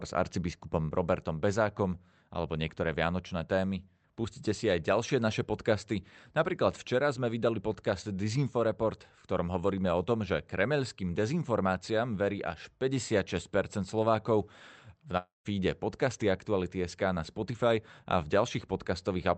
s arcibiskupom Robertom Bezákom alebo niektoré vianočné témy. Pustite si aj ďalšie naše podcasty. Napríklad včera sme vydali podcast Disinfo Report, v ktorom hovoríme o tom, že kremelským dezinformáciám verí až 56% Slovákov. V feede podcasty Aktuality SK na Spotify a v ďalších podcastových